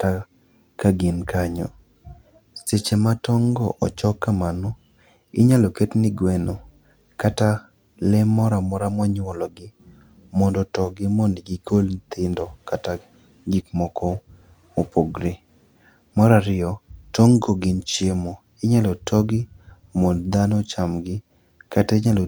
ka gin kanyo. Seche ma tong' go ochok kamano, inyalo ket ne gweno kata le moro amora monyuolo gi mondo oto gi mondo gikol nyithindo kata gik moko mopogore. Mar ariyo, tong' go gin chiemo. Inyalo togi mondo dhano ochamgi. Kata inyalo